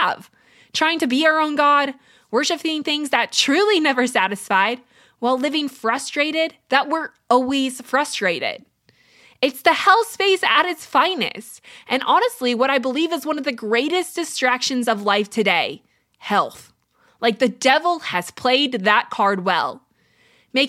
have. Trying to be our own God, worshiping things that truly never satisfied, while living frustrated that we're always frustrated. It's the hell space at its finest. And honestly, what I believe is one of the greatest distractions of life today health. Like the devil has played that card well, making